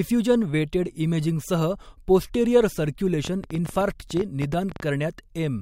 Diffusion weighted इमेजिंगसह posterior circulation इन्फार्क्टचे निदान करण्यात एम.